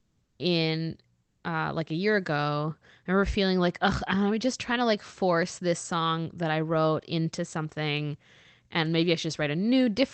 in uh, like a year ago, I remember feeling like, ugh, I'm just trying to like force this song that I wrote into something. And maybe I should just write a new, different